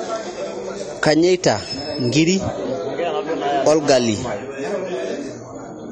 Kanyeita nkiri olgalie